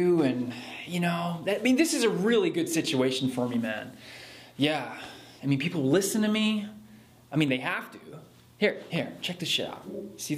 do, and you know, I mean, this is a really good situation for me, man. Yeah, I mean, people listen to me. I mean, they have to. Here, here, check this shit out. See